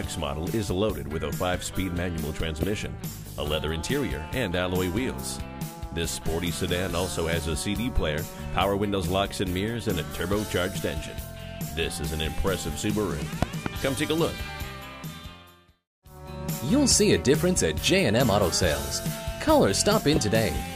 model is loaded with a 5-speed manual transmission, a leather interior, and alloy wheels. This sporty sedan also has a CD player, power windows locks and mirrors, and a turbocharged engine. This is an impressive Subaru. Come take a look. You'll see a difference at J&M Auto Sales. Call or stop in today.